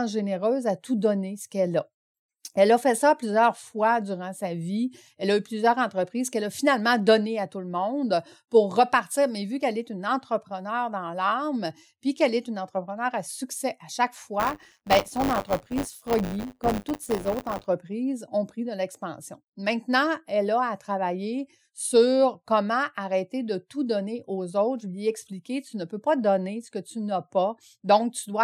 généreuse à tout donner ce qu'elle a. Elle a fait ça plusieurs fois durant sa vie. Elle a eu plusieurs entreprises qu'elle a finalement données à tout le monde pour repartir. Mais vu qu'elle est une entrepreneur dans l'âme, puis qu'elle est une entrepreneur à succès à chaque fois, ben son entreprise Froggy, comme toutes ses autres entreprises, ont pris de l'expansion. Maintenant, elle a à travailler sur comment arrêter de tout donner aux autres. Je lui ai expliqué, tu ne peux pas donner ce que tu n'as pas. Donc, tu dois